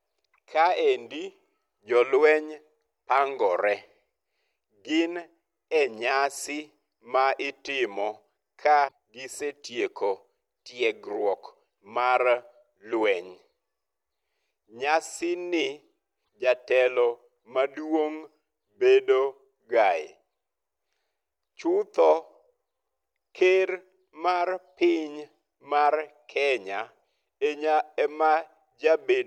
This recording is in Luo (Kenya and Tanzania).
Kaendi jolweny pangore. Gin e nyasi ma itimo ka gisetieko tuegruok mar lweny. Nyasini jatelo maduong' bedogae. Chutho ker mar piny mar Kenya ema jabedo